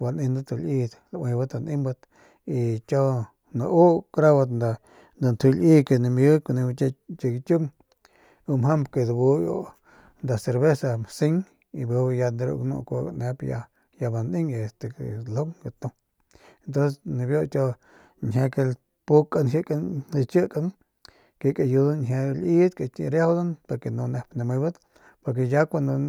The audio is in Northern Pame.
gua nendat ru liyet lauibat danembat y y nau krabat nda njuy liy ke name kuniu ñkie gakiung ndu mjamp ke iu dabu nda cerbeza masing y ya de ru ganu kuabanep ya guaneng y pues daljung y gatu ntuns nibiu nijiy biu ñjie ke lapukan jikan xkikan ke kayudan nda ñjie kariajaudan para ke nu nep namebat porque ya kun